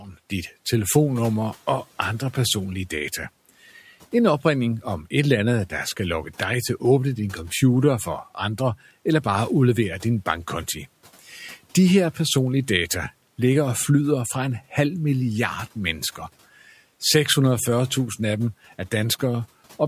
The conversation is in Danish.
dit telefonnummer og andre personlige data. En opringning om et eller andet, der skal lokke dig til at åbne din computer for andre, eller bare udlevere din bankkonti. De her personlige data ligger og flyder fra en halv milliard mennesker. 640.000 af dem er danskere, og